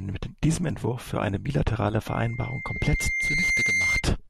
mit diesem Entwurf für eine bilaterale Vereinbarung komplett zunichte gemacht.